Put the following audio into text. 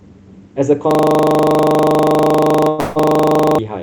as a high